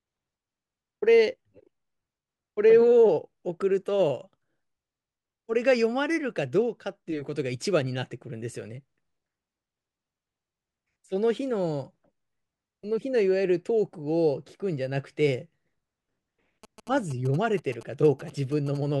これ、これを送ると、これが読まれるかどうかっていうことが一番になってくるんですよね。その日の、その日のいわゆるトークを聞くんじゃなくて、まず読まれてるかどうか自分のもの